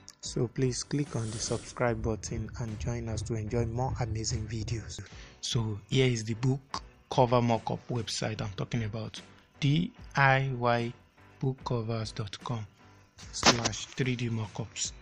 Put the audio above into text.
So please click on the subscribe button and join us to enjoy more amazing videos. So here is the book cover mockup website I'm talking about DIYBookCovers.com slash 3d mockups.